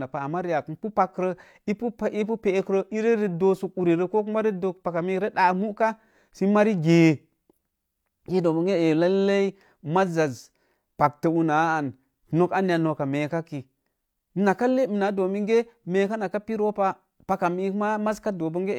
pah, ama rii ak ee pu pakrə e̱e̱ ree doosək uri ree paka miik ree daak mūuka, sə mari gēe, sə doo bonge aa lailai mazza paktə una a an, nok ananya nokka meekaki, mina kə mina kə doo minge meeka naka pii roo pa paki mii maa mazka doo bonge paka